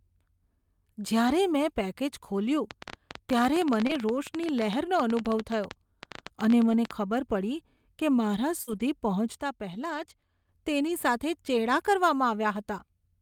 જ્યારે મેં પેકેજ ખોલ્યું ત્યારે મને રોષની લહેરનો અનુભવ થયો અને મને ખબર પડી કે મારા સુધી પહોંચતા પહેલા જ તેની સાથે ચેડા કરવામાં આવ્યા હતા.